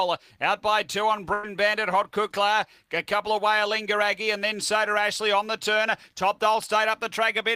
out by two on Bryn Bandit. Hot Kukla. A couple away. Alingaragi and then Soda Ashley on the turn. Top Doll stayed up the track a bit.